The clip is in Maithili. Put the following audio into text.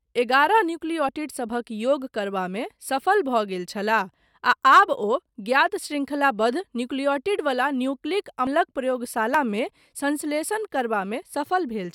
एगारह न्युक्लिऔटिडसभक योग करबामे सफल भऽ गेल छलाह आ आब ओ ज्ञात शृङ्खलाबद्ध न्युक्लिऔटिडवला न्युक्लिक अम्लक प्रयोगशालामे संश्लेषण करबामे सफल भेल